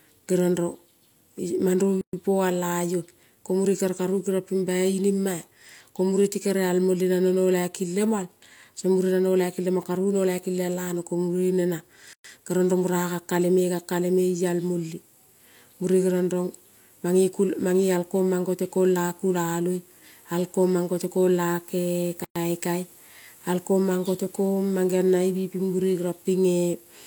mure kere karu kerong pi bai inima-a. Ko mure ti kere al mole nano no laiki lemol song mure nano laiki lemong karu no laiki le al ano. Ko mure nenang kerong rong mura gang kale me, gang kale me ial mole. Mure gerong rang pangoi kul, mange al kang mangote kong la kulaloi, al kong mangote kong la ke kaika, al kong mangote kong mang geong nailoipim mure geriong pinge